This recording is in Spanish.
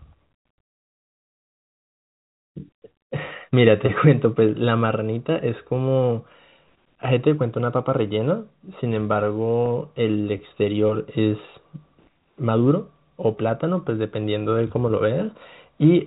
Mira, te cuento, pues la marranita es como Gente te cuenta una papa rellena, sin embargo, el exterior es maduro o plátano, pues dependiendo de cómo lo veas, y